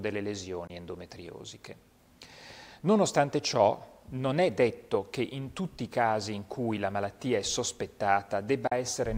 delle lesioni endometriosiche. Nonostante ciò, non è detto che in tutti i casi in cui la malattia è sospettata debba essere